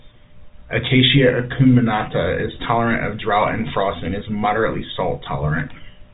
"Acacia acuminata" is tolerant of drought and frosts and is moderately salt tolerant.